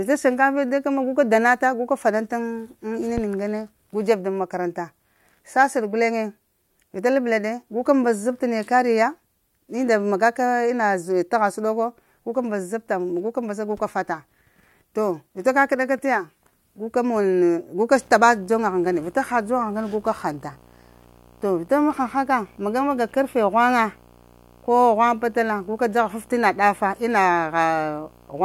shinkafa da ka ma guka dana te guka fananta ŋ ina nin ŋgane, gu dzeb dan makaranta sassaɗ guleŋe vita labla ɗe guka mbazab t'naya kariya unda magaka in zə tagha səɗoko, guka mbazabta guka mbaza guka fata to vita kakəɗaka taya, gu ka mon guka kaɓa dzoŋgagh ŋgane vita ha dzoŋa ŋgane guka ghənta. To vita ghəŋgha ka maga-maga karfe ghwaŋga ko ghwaŋa-peɗ-tala guka fafti ina ɗafa ina gha-ghwaŋa